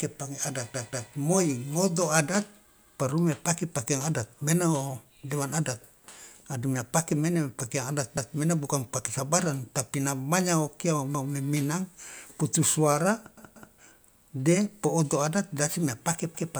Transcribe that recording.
pakeang adat moi modo adat perlu mia pake pakeang adat mena o dewan adat de mia pake mena paekang adat bukan pake sabarang tapi namanya o kia o meminang putus suara de po odo adat de asa mia pake